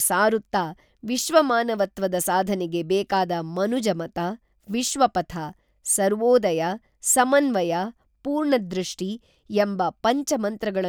ಸಾರುತ್ತಾ ವಿಶ್ವಮಾನವತ್ವದ ಸಾಧನೆಗೆ ಬೇಕಾದ ಮನುಜಮತ, ವಿಶ್ವಪಥ. ಸರ್ವೋದಯ, ಸಮನ್ವಯ ಪೂರ್ಣದೃಷ್ಟಿ, ಎಂಬ ಪಂಚಮಂತ್ರಗಳನ್ನು